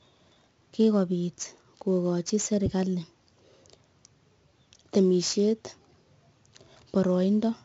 kigobit kogochi serkalit temisiet boroindo